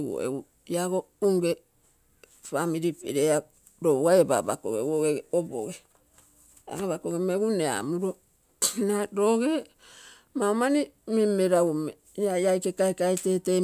reguo. Egu iago unge family prayer lougai kogeguo ege opoge. Anapakogomo egu nne gemo nne loge maumani ia aike kaikai tetemimoi